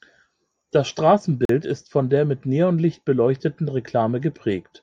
Das Straßenbild ist von der mit Neonlicht beleuchteten Reklame geprägt.